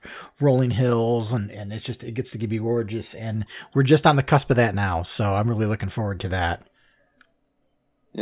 rolling hills, and and it's just it gets to be gorgeous. And we're just on the cusp of that now, so I'm really looking forward to that.